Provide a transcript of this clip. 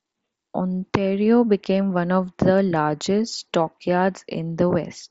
Ontario became one of the largest stockyards in the West.